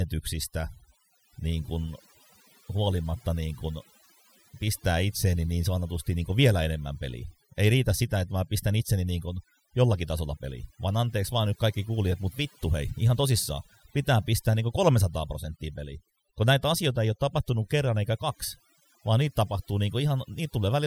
menetyksistä niin kuin, huolimatta niin kuin, pistää itseeni niin sanotusti niin vielä enemmän peliä. Ei riitä sitä, että mä pistän itseni niin kuin jollakin tasolla peliin, vaan anteeksi vaan nyt kaikki kuulijat, mutta vittu hei, ihan tosissaan, pitää pistää niin 300 prosenttia peliin. Kun näitä asioita ei ole tapahtunut kerran eikä kaksi, vaan niitä tapahtuu niin ihan, niitä tulee välillä